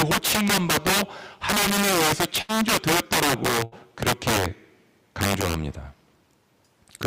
호칭만 봐도 하나님에 의해서 창조되었다라고 그렇게 강조합니다.